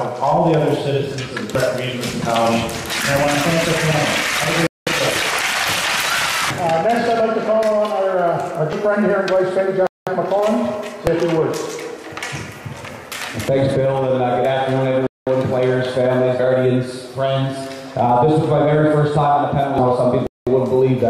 of all the other citizens of the Breton Regional Municipality. And I want to thank the panel. Uh, next, I'd like to call on our, uh, our good friend here in Vice City, Jeff McClellan, say a few words. Thanks, Bill, and uh, good afternoon, everyone, players, families, guardians, friends. Uh, this was my very first time in the penalty know some people wouldn't believe that,